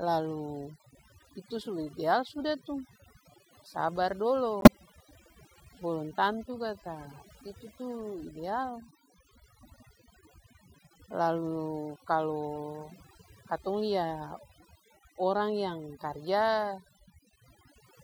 Lalu itu su ideal suda tuh, sabar dolo balom tantu kata itu tuh ideal. Lalu katong lia orang yang karja